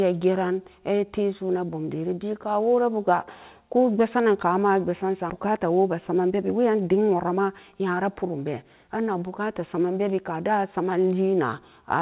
iya geran an'eta so'on a bumderi bika worabuga ko besanan ka'anma a besan sangso bukata woo be saman bebbi weyan ding nworan-ma yara puramben anak bugata saman bebbi kada'an saman lien-na